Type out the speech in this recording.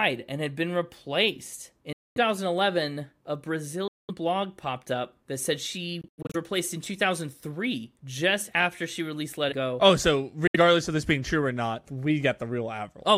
and had been replaced. In 2011, a Brazilian blog popped up that said she was replaced in 2003, just after she released Let It Go. Oh, so regardless of this being true or not, we got the real Avril. Oh,